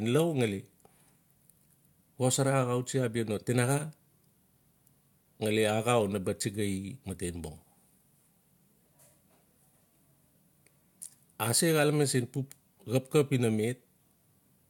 lau ngali xosara axautsi abia no tinaxa ngali axau naba tsigai matenbung. Ase xalame siin pu xapkap ina met